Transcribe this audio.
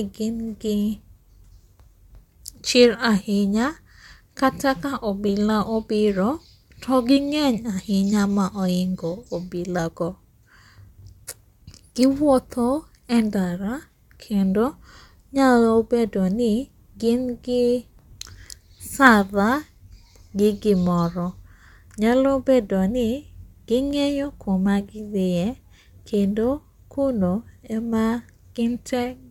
gin gi chir ahinya kata ka obila obiro to ging'eny ahinya mohingo obila go. Giwuotho e ndara kendo nyalo bedoni gin gi server gi gimoro, nyalo bedoni ging'eyo kuma gidhie kendo kuno ema ginte